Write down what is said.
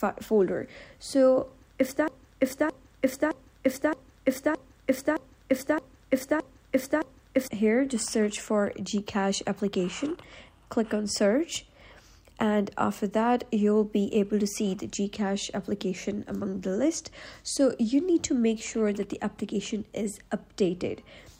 folder. So if that here just search for Gcash application. Click on search and after that you'll be able to see the Gcash application among the list. So you need to make sure that the application is updated.